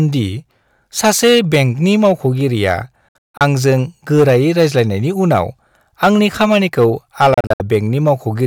सासे बेंकनि मावख'गिरिया आंजों गोरायै रायज्लायनायनि उनाव आंनि खामानिखौ आलादा बेंकनि मावख'गिरिया